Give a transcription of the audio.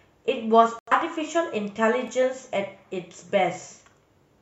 it was artificial intelligence at its best